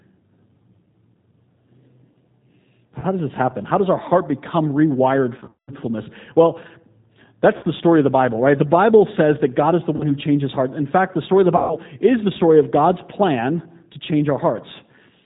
But how does this happen? How does our heart become rewired for truthfulness? Well, that's the story of the Bible, right? The Bible says that God is the one who changes heart. In fact, the story of the Bible is the story of God's plan to change our hearts.